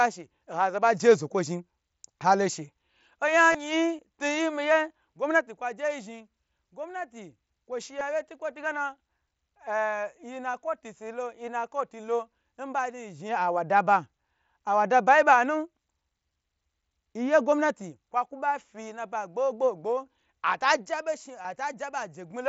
kashi oha zaba je ho zokwo zhi halo she oyan yinyi nmiye gomnati kwa je yi zhni gomnati kwo shi yawye ntukwo tu gena yina cotis lo yi na coti lo nba ni zhni awa da ba awada banu yiye gomnati kwa ka ba fi naba gbo gbo gbo ata jabe shi bo aje gbmi